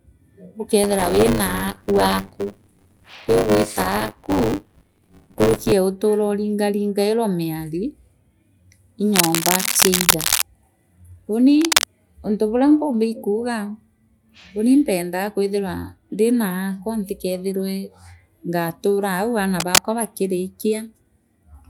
chia.